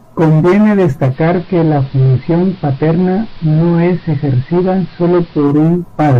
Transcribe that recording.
Conviene destacar que la función paterna no es ejercida solo por un padre.